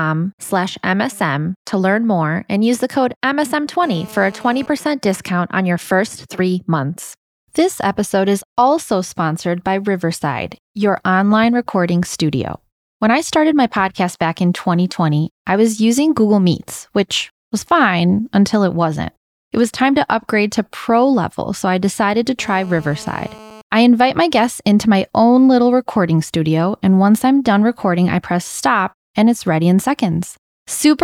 slash MSM to learn more and use the code MSM20 for a 20% discount on your first three months. This episode is also sponsored by Riverside, your online recording studio. When I started my podcast back in 2020, I was using Google Meets, which was fine until it wasn't. It was time to upgrade to pro level, so I decided to try Riverside. I invite my guests into my own little recording studio, and once I'm done recording, I press stop and it's ready in seconds. Super